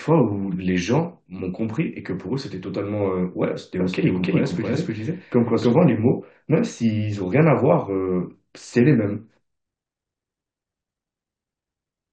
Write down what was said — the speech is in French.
fois où les gens m'ont compris et que pour eux c'était totalement euh, ouais c'était ok, ils comprenaient ce que je disais. Comme quoi souvent les mots, même s'ils ont rien à voir, euh, c'est les mêmes.